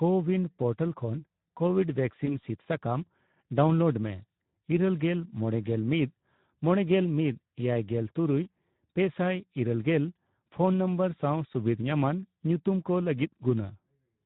CoWIN portal ᱠᱷᱚᱱ Covid vaccine ᱥᱤᱫ ᱥᱟᱠᱟᱢ ᱰᱟᱣᱩᱱᱞᱳᱰ ᱢᱮ ᱤᱨᱟᱹᱞᱜᱮᱞ ,ᱢᱚᱲᱮᱜᱮᱞ ᱢᱤᱛ ,ᱢᱚᱲᱮᱜᱮᱞ ᱢᱤᱛ ,ᱮᱭᱟᱭᱜᱮᱞ ᱛᱩᱨᱩᱭ ,ᱯᱮᱥᱟᱭ ᱤᱨᱟᱹᱞ ᱜᱮᱞ ᱯᱷᱚᱱ ᱱᱚᱢᱵᱚᱨ ᱥᱟᱣ ᱥᱩᱵᱤᱫᱷ ᱧᱟᱢᱟᱱ ᱧᱩᱛᱩᱢ ᱠᱚ ᱞᱟᱹᱜᱤᱫ ᱜᱩᱱᱟ ᱾